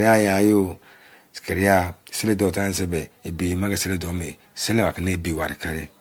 yai yo! Kirigha! Sili dọude tain sẹ ebi yi ama ki kọn sili dọu me sili akini ebi wari keri